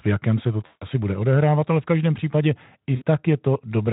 v jakém se to asi bude odehrávat, ale v každém případě i tak je to dobrá